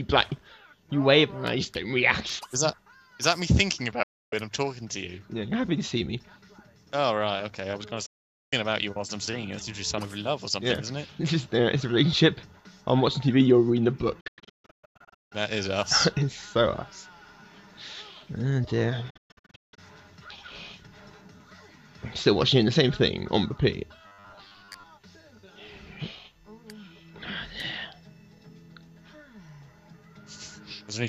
black. You wave and I just don't react. Is that is that me thinking about when I'm talking to you? Yeah, you're happy to see me. Oh right, okay. I was gonna say thinking about you whilst I'm seeing you, it's usually a sign of love or something, yeah. isn't it? It's just uh, it's a relationship. I'm watching TV, you're reading the book. That is us. it's so us. Oh dear. Still watching the same thing on repeat. There's only